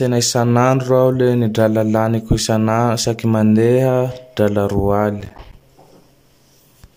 isan'andro ao le ny drala laniko isana isaky mandeha, draala roa aly.